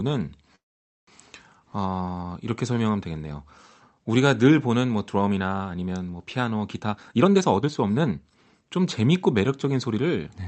어, 이렇게 설명하면 되겠네요. 우리가 늘 보는 뭐 드럼이나 아니면 뭐 피아노, 기타 이런 데서 얻을 수 없는 좀 재밌고 매력적인 소리를 네.